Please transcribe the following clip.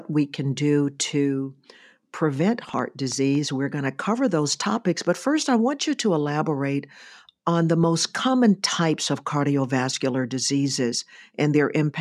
we can do to prevent heart disease. We're going to cover those topics. But first, I want you to elaborate on the most common types of cardiovascular diseases and their impact